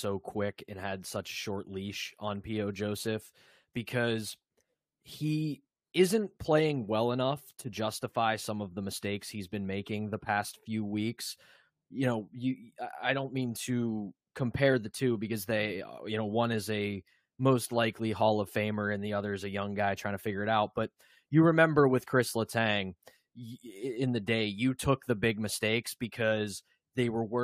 so quick and had such a short leash on P.O. Joseph because he isn't playing well enough to justify some of the mistakes he's been making the past few weeks. You know, you I don't mean to compare the two because they uh, you know, one is a most likely Hall of Famer and the other is a young guy trying to figure it out, but you remember with Chris Letang, in the day you took the big mistakes because they were worth